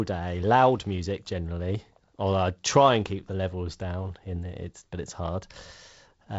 day, loud music generally. Although I try and keep the levels down in the, it's, but it's hard.